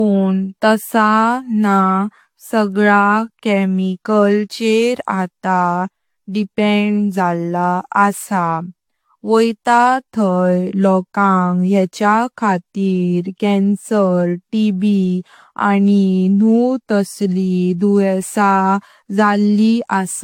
पण तसां न्हा सगला केमिकल चर डिपेन्ड झालां आसा। वोइतात थंय लोकांग येच्या खातीर कॅन्सर, टीबी, आनी नहीं नहीं तश्ली दुस्वेसां जाळी